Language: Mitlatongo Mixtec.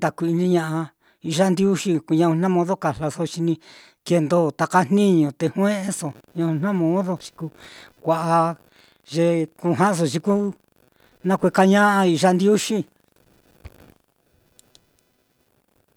ndaku-iniña'a iyandiuxi, ko kui na modo kajlaso, xi ni kendo ta jniño te jue'eso, ña kui na modo xi kú kua'a ye kuja'aso ye kú nakuekaña'a iyandiuxi.